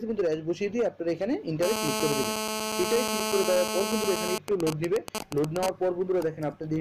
আছে বন্ধুরা অ্যাজ বসিয়ে দিয়ে আপনারা এখানে ইন্টারে ক্লিক করে দেবেন এটাই ক্লিক করে দেওয়ার পর বন্ধুরা এখানে একটু লোড নেবে লোড নেওয়ার পর বন্ধুরা দেখেন আপনাদের